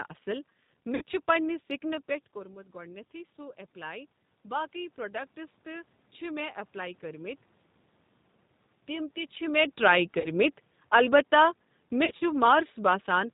اصل مےٚ چھ پننہِ سکنہٕ پیھ کوٚرمُت گوڈنتھے سۄے اٮ۪پلے باقی پروڈکٹس تہِ چھ مےٚ اٮ۪پلے کٔرۍمِتۍ تم تہِ چھ مےٚ ٹرے کٔرۍ مٕتۍ البتہٕ مےٚ چھ مارس باسان